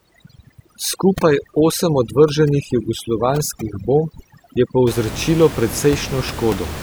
Skupaj osem odvrženih jugoslovanskih bomb je povzročilo precejšnjo škodo.